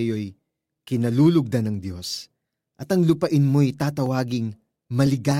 iyo'y kinalulugda ng Diyos, at ang lupain mo'y tatawaging maligayang